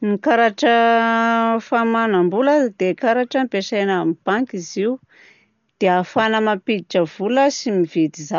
Ny karatra famahambola dia karatra ampiasaina amin'ny banky izy io dia ahafahana mampiditra vola sy mividy